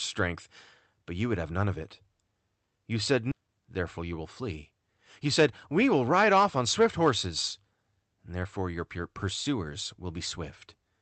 strength, but you would have none of it. You said, Therefore you will flee. You said, We will ride off on swift horses. And therefore your pursuers will be swift.